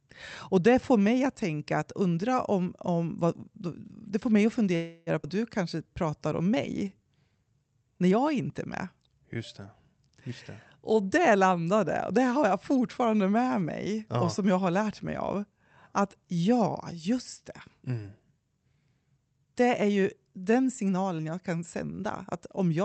Och det får mig att tänka att undra om, om vad, det får mig att fundera på du kanske pratar om mig när jag inte är med. Just det. Just det. Och det landade, och det har jag fortfarande med mig Aha. och som jag har lärt mig av att ja, just det. Mm. Det är ju den signalen jag kan sända. Att om jag